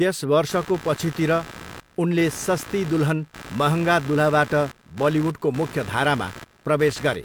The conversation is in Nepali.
त्यस वर्षको पछितिर, उनले सस्ती दुल्हन महङ्गा दुल्हाबाट बलिउडको मुख्यधारामा प्रवेश गरे।